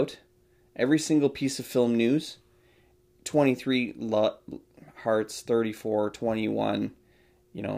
out every single piece of film news 23 hearts 34 21 you know